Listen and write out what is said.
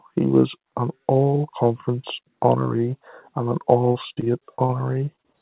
he was an All-Conference honoree and an All-State honoree.